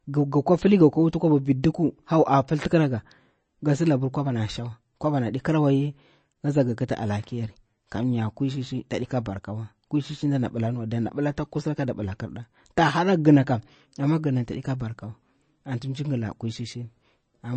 Nga kwa fili, nga kwa wuti kwaba vir duku, hau a filti kringa, gir sida abir kwabam a shong wa, kwabani aɗi kriwaye, kida gir kiti hakakki, kam nya kwwi shi shi ta ɗi ka bar kawa, kwui shi shi nɗa ɗena bila ni wa, dana billa ata khusul, kada billa kirnɗa, ta hara gina kam, amma ginam taɗi ka barkawa, anti imji gik kwui shi shi, amma